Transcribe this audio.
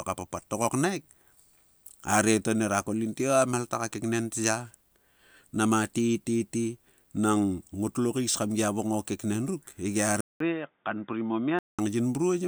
ka papat, to koknaik a re to nera kol in tea mhel ta ka keknen tya. Noma te te te, nang ngot lo kais kam gia vokong o keknen ruk, he gia rere kanprim o mia nang yin miruo yim